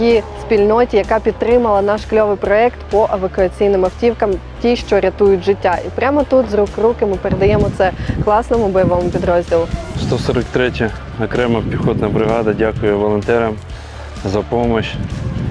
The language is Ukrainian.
її спільноті, яка підтримала наш кльовий проект по евакуаційним автівкам, ті, що рятують життя. І прямо тут з рук в руки ми передаємо це класному бойовому підрозділу. 143 окрема піхотна бригада. Дякую волонтерам за помощь.